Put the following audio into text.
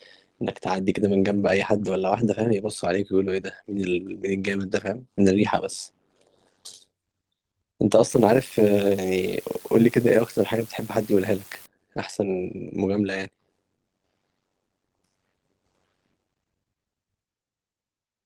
انك تعدي كده من جنب اي حد ولا واحده فاهم يبصوا عليك ويقولوا ايه ده مين ال- مين الجامد ده فاهم من الريحه بس انت اصلا عارف آه، يعني قول لي كده ايه اكتر حاجه بتحب حد يقولها لك احسن مجامله يعني